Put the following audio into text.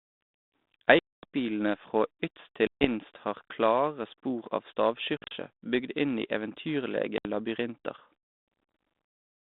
Eikespilene frå ytst til inst har klare spor av stavkyrkje, bygd inn i eventyrlege labyrintar.